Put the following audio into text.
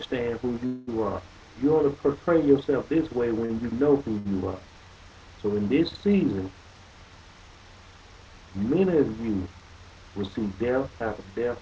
understand who you are. You ought to portray yourself this way when you know who you are. So in this season, many of you will see death after death